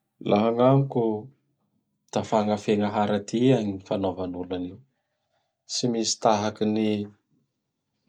Laha agnamiko! Da fagnafegna haratia gny hanaovanolo anio. Tsy misy tahaky gn ny